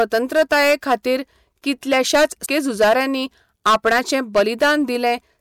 स्वतंत्रताये खातीर कितल्याश्याच सुटके झुजाऱ्यांनी आपणाचें बलिदान दिलें,